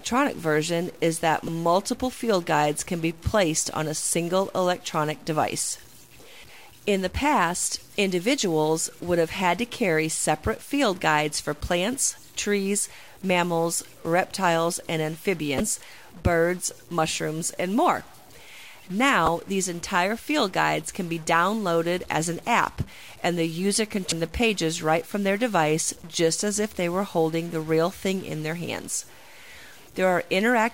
electronic version is that multiple field guides can be placed on a single electronic device. In the past, individuals would have had to carry separate field guides for plants, trees, mammals, reptiles and amphibians, birds, mushrooms, and more. Now, these entire field guides can be downloaded as an app, and the user can turn the pages right from their device just as if they were holding the real thing in their hands. There are interactive